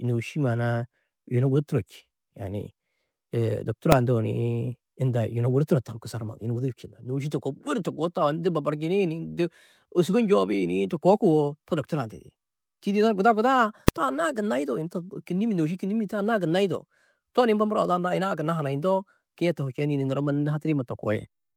nôuši maana-ã yunu gudi turo čî. Yaani doctor-ã ndeu ni unda yunu gudi turo tam kusar numa du, yunu gudi du čî. Nôuši to koo budi to koo taũ ni de babarnjini ni de ôusugo njoobi ni to koo koo to doctoraa-ã ndedi. Čîidi yina ada guda guda-ã to anna-ã gunna yidao. Yunu to kînnimmi nôuši kînnimmi to anna-ã gunna yidao. To ni mbo muro odu Alla yina-ã gunna hanayindoo kiye tohu čeni ni nuro mannu nû hatirĩ mannu to koo.